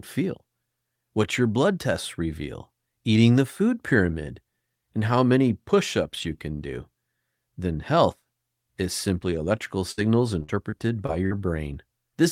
feel, what your blood tests reveal, eating the food pyramid, and how many push ups you can do, then health is simply electrical signals interpreted by your brain. This